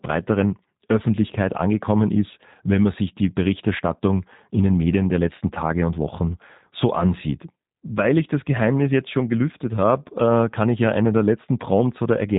breiteren Öffentlichkeit angekommen ist, wenn man sich die Berichterstattung in den Medien der letzten Tage und Wochen so ansieht. Weil ich das Geheimnis jetzt schon gelüftet habe, äh, kann ich ja einen der letzten Prompts oder